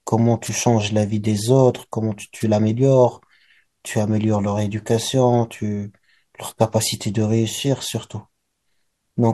comment tu changes la vie des autres, comment tu tu l'améliores tu améliores leur éducation, tu, leur capacité de réussir surtout. Donc